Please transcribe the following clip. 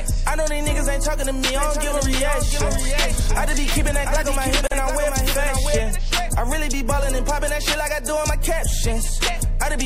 I know these niggas ain't talking to me, I don't give a reaction. I just be keeping that Glock on my hip and I wear it for fashion. I really be ballin' and poppin' that shit like I do on my captions. I just be